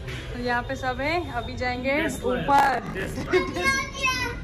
तो यहाँ पे सब है अभी जाएंगे ऊपर